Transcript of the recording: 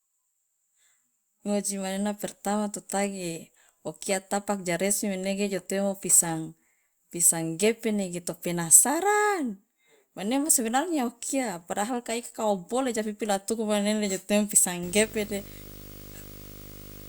ngoji manena pertama to tagi okia tapak ja resmi nege temo pisang pisang gepe nege to penasaran mane sebenarnya okia padahal keika kawo bole ja pipilatuku de jo temo pisang gepe de.